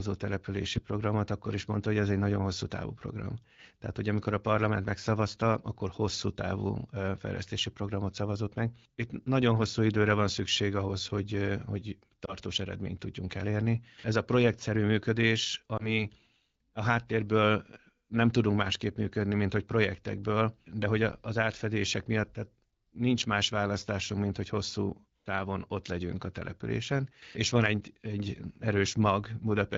települési programot, akkor is mondta, hogy ez egy nagyon hosszú távú program. Tehát, hogy amikor a parlament megszavazta, akkor hosszú távú fejlesztési programot szavazott meg. Itt nagyon hosszú időre van szükség ahhoz, hogy, hogy tartós eredményt tudjunk elérni. Ez a projektszerű működés, ami a háttérből nem tudunk másképp működni, mint hogy projektekből, de hogy az átfedések miatt tehát nincs más választásunk, mint hogy hosszú távon ott legyünk a településen, és van egy, egy erős mag Budapesten,